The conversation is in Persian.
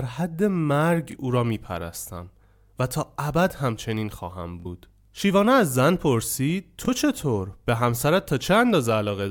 سرحد مرگ او را پرستم و تا ابد همچنین خواهم بود شیوانا از زن پرسید تو چطور به همسرت تا چه اندازه علاقه